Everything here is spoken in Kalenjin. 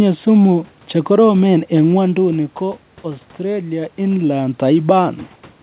sumu chekoromen en ng'wonduni ko Austalia - Inland Taipan